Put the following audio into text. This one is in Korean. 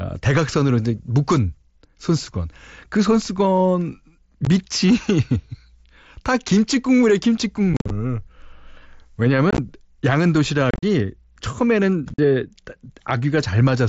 어, 대각선으로 이제 묶은 손수건. 그 손수건 밑이 다 김치 국물에 김치 국물. 왜냐하면 양은 도시락이 처음에는 이제 아귀가 잘